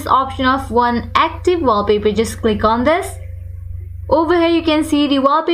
option of one active wallpaper. Just click on this. Over here you can see the wallpaper